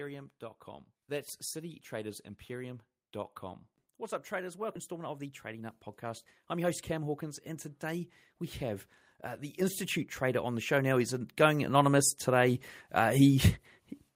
citytradersimperium.com. That's citytradersimperium.com. What's up, traders? Welcome installment of the Trading Nut Podcast. I'm your host, Cam Hawkins, and today we have uh, the Institute trader on the show now. He's going anonymous today. Uh, he